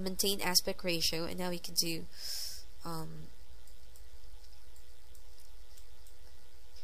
maintain aspect ratio and now we can do um,